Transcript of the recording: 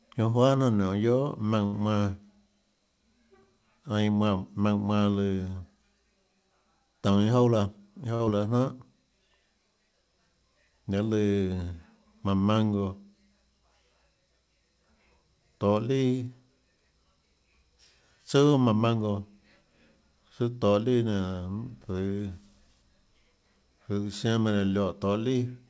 Jonã juahà jnanà nonê guiohà maùnã manã einã manã maùnã manã lùã tønå iâ jouà laã iã joà laã guiónà jnanhà laê lùã maùnã mango tohå lià tsùà bahâ maùnã mango sùà tohå lià nenã zøhå zøhå diciembre iã lioè tohå lià